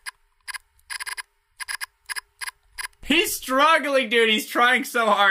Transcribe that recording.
struggling, dude. He's trying so hard